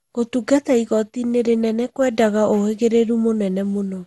Gũtungata igoti-inĩ rĩnene kwendaga ũhĩgĩrĩru mũnene mũno